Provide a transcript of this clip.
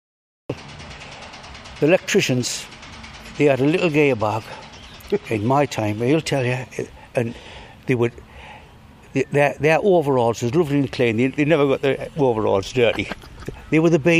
The electricians, they had a little bag in my time, he'll tell you, and they would, their, their overalls was lovely and clean. They, they never got their overalls dirty. they were the bee's